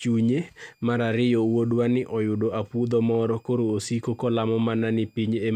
chunye. Mar ariyo wuodwa ni oyudo apudho moro koro osiko mana kolamo mana ni piny